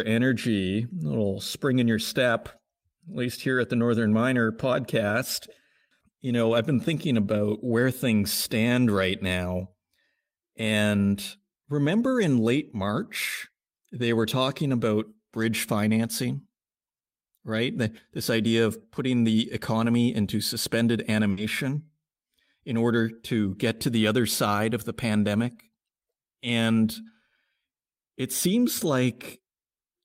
energy, a little spring in your step, at least here at the Northern Miner podcast. You know, I've been thinking about where things stand right now. And remember in late March, they were talking about bridge financing? right? this idea of putting the economy into suspended animation in order to get to the other side of the pandemic. And it seems like